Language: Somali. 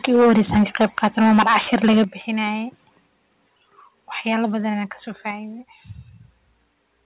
yaaba badan ayaan kasoo faide.